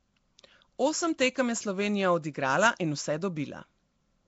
Osem tekem je Slovenija odigrala in vse dobila.